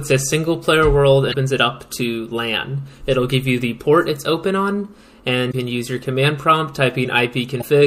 a single player world and opens it up to LAN. It'll give you the port it's open on, and can use your command prompt, typing ipconfig